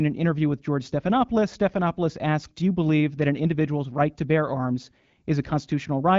in an interview with George Stephanopoulos, Stephanopoulos asked, Do you believe that an individual's right to bear arms is a constitutional right?